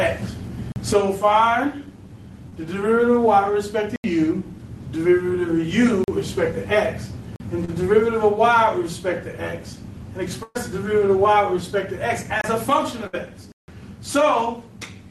x. So find the derivative of y with respect to u, derivative of u with respect to x, and the derivative of y with respect to x, and express the derivative of y with respect to x as a function of x. So